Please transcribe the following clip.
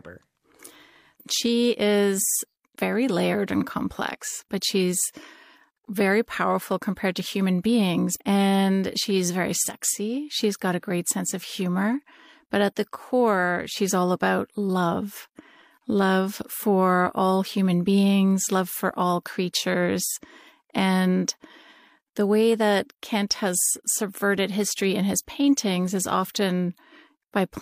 her? She is very layered and complex, but she's very powerful compared to human beings. And she's very sexy. She's got a great sense of humor. But at the core, she's all about love love for all human beings, love for all creatures. And the way that Kent has subverted history in his paintings is often by